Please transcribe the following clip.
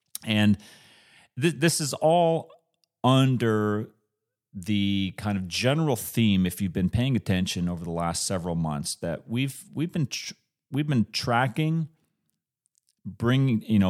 and th- this is all under the kind of general theme. If you've been paying attention over the last several months, that we've we've been tr- we've been tracking bringing you